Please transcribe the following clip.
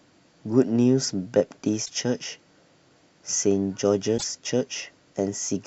Good News Baptist Church Saint George's Church and Siglap